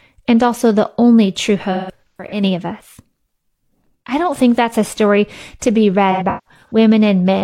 and also the only true hope for any of us. I don't think that's a story to be read about women and men